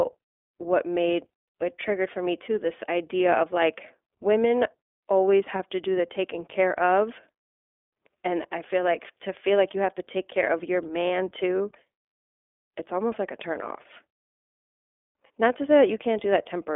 what made it triggered for me too this idea of like women always have to do the taking care of and i feel like to feel like you have to take care of your man too it's almost like a turn off not to say that you can't do that